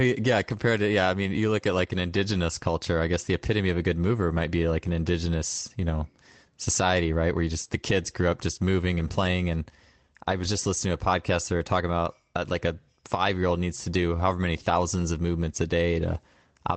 I yeah, compared to yeah, I mean, you look at like an indigenous culture. I guess the epitome of a good mover might be like an indigenous, you know, society, right? Where you just the kids grew up just moving and playing. And I was just listening to a podcast that were talking about uh, like a five year old needs to do however many thousands of movements a day to